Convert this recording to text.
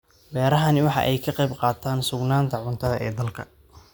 Beerahani waxa ay ka qayb qaataan sugnaanta cuntada ee dalka.